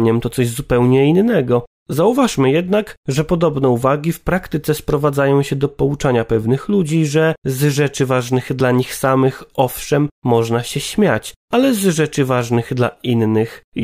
to coś zupełnie innego, Zauważmy jednak, że podobne uwagi w praktyce sprowadzają się do pouczania pewnych ludzi, że z rzeczy ważnych dla nich samych owszem można się śmiać, ale z rzeczy ważnych dla innych